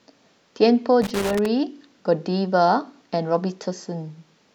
Tianpo Jewellery Godiva and Robitussin